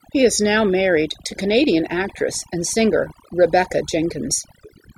He is now married to Canadian actress and singer Rebecca Jenkins.